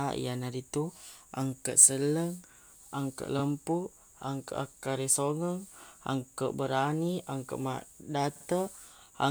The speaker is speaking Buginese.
yanaritu angkeq selleng, angkeq lempu, angkeq akkaresongeng, angkeq berani, angkeq maqdatte,